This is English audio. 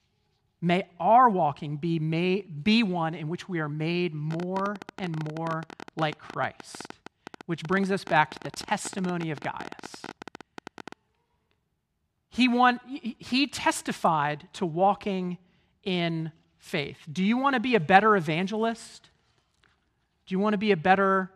May our walking be, made, be one in which we are made more and more like Christ, which brings us back to the testimony of Gaius. He, won, he testified to walking in faith. Do you want to be a better evangelist? Do you want to be a better